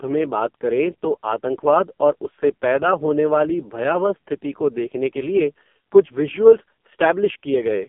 में बात करें, तो आतंकवाद, और उससे पैदा होनेवाली, भयावह स्थिति को देखने के लिए, कुछ विज़ुअल्स स्टैब्लिश किए गए